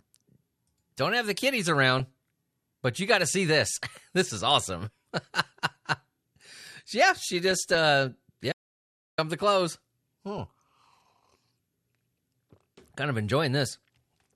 don't have the kitties around, but you got to see this. this is awesome. yeah, she just, uh, yep, comes the clothes. Hmm. Kind of enjoying this.